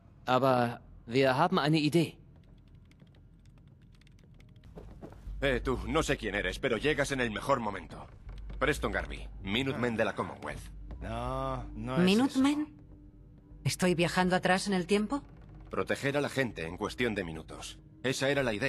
Aber wir haben eine Idee. hey, eh, du, no sé quién eres, pero llegas en el mejor momento. Preston Garvey, Minutemen de la Commonwealth. No, no es Minutemen? ¿Estoy viajando atrás en el tiempo? Proteger a la gente en cuestión de minutos. Esa era la